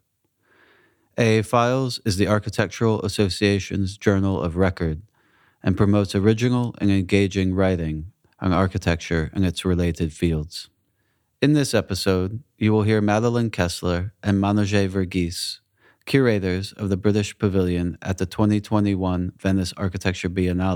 AA Files is the Architectural Association's journal of record and promotes original and engaging writing on architecture and its related fields. In this episode, you will hear Madeleine Kessler and Manijeh Verghese, curators of the British Pavilion at the 2021 Venice Architecture Biennale